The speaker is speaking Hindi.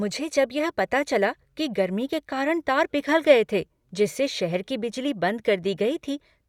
मुझे जब यह पता चला कि गर्मी के कारण तार पिघल गए थे जिससे शहर की बिजली बंद कर दी गई थी